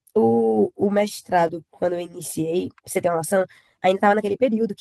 o, o mestrado, quando eu iniciei, pra você ter uma noção, ainda estava naquele período que